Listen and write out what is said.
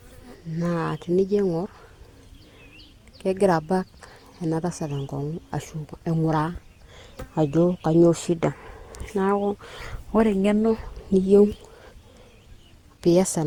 naa tenijo aing'or, kegira abak enatasat enkong'u ashu aing'uraa, ajo kanyioo shida. Neeku, ore eng'eno niyieu pias